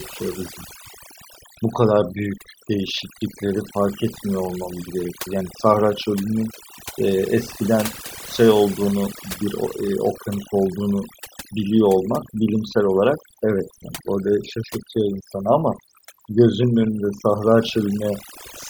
gerekiyor bizim. Bu kadar büyük değişiklikleri fark etmiyor olmamız gerekiyor. Yani Sahra Çölü'nün e, eskiden şey olduğunu, bir o- e, okyanus olduğunu biliyor olmak bilimsel olarak evet. Yani orada şaşırtıyor insanı ama gözünün önünde Sahra Çölü'ne